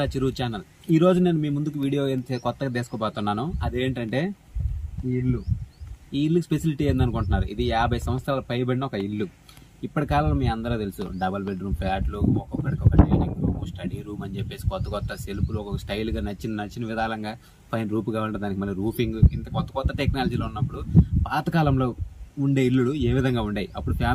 చిరువు channel ఈ రోజు నేను మీ ముందుకు వీడియో కొత్తగా తీసుకుపోతున్నాను అదేంటంటే ఈ ఇల్లు ఈ ఇల్లు స్పెసిలిటీ ఏందనుకుంటున్నారు ఇది యాభై సంవత్సరాల పైబడిన ఒక ఇల్లు ఇప్పటి కాలంలో మీ అందరూ తెలుసు డబల్ బెడ్రూమ్ ఫ్లాట్లు ఒక్కొక్కడికి అని చెప్పేసి కొత్త కొత్త సెల్ఫ్లు ఒక స్టైల్గా నచ్చిన నచ్చిన విధాలంగా పైన రూపుగా కావాలంటే దానికి మళ్ళీ రూఫింగ్ ఇంత కొత్త కొత్త టెక్నాలజీలో ఉన్నప్పుడు పాతకాలంలో ఉండే ఇల్లుడు ఏ విధంగా ఉండేవి అప్పుడు